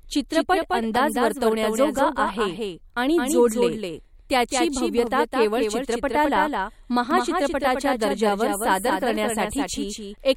चित्रपट अंदाज वर्तवण्याजोगा आहे आणि जोडले, त्याची भव्यता केवळ चित्रपटाला महाचित्रपटाच्या दर्जावर सादर करण्यासाठीची एक